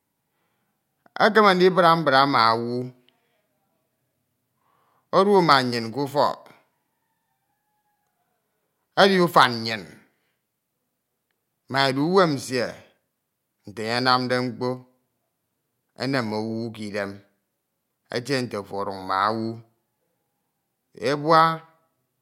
ekeme ndibra mbra ma owu, edu ma nnyin ke ufọk, edi ufañ nnyin, ma edu uuem nsie nte enye anamde mkpo enem owu ke ìdem, etie nte ofo ọdun ma owu. Ebua